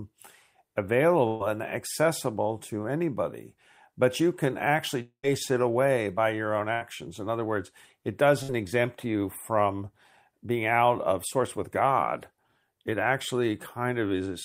available and accessible to anybody. But you can actually chase it away by your own actions. In other words, it doesn't exempt you from being out of sorts with God. It actually kind of is